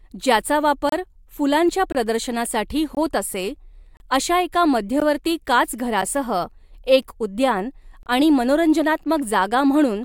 ज्याचा वापर फुलांच्या प्रदर्शनासाठी होत असे अशा एका मध्यवर्ती काचघरासह, एक उद्यान आणि मनोरंजनात्मक जागा म्हणून